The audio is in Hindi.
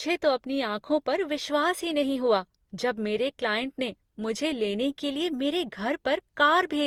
तो अपनी आँखों पर विश्वास ही नहीं हुआ जब मेरे क्लाइंट ने मुझे लेने के लिए मेरे घर पर कार भेज